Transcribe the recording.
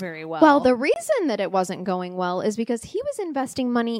very well. Well, the reason that it wasn't going well is because he was investing money